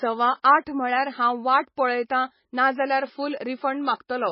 सवा आठ म्हळ्यार हांव वाट पळयतां ना जाल्यार फूल रिफंड मागतलो.